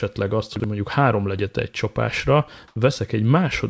esetleg azt, hogy mondjuk három legyet egy csapásra, veszek egy második